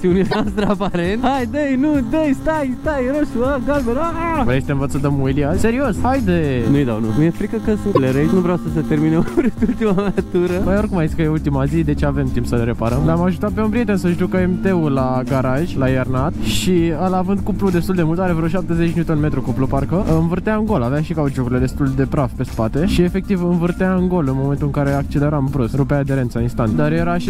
acțiunile noastre, aparent. Hai, dai, nu, dai, stai, stai, roșu, a, galben, a! Vrei să te învăț să dăm Willy azi? Serios, haide! Nu-i dau, nu. Mi-e frică că sunt ciucurile rei, nu vreau să se termine urât ultima mea tură. Mai păi oricum ai zis că e ultima zi, deci avem timp să le reparăm. L-am ajutat pe un prieten să-și ducă MT-ul la garaj, la iarnat și ăla având cuplu destul de mult, are vreo 70 Nm cuplu parcă, învârtea în gol, avea și cauciucurile destul de praf pe spate și efectiv învârtea în gol în momentul în care acceleram prost, rupea aderența instant. Dar era era și